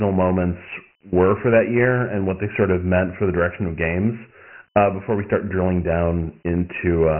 moments were for that year and what they sort of meant for the direction of games uh, before we start drilling down into